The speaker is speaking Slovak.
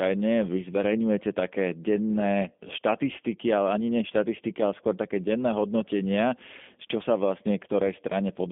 Ukrajine? Vy zverejňujete také denné štatistiky, ale ani nie štatistiky, ale skôr také denné hodnotenia, čo sa vlastne ktorej strane